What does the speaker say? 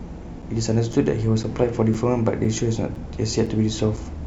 IT is understood that he has applied for deferment but the issue has yet to be resolved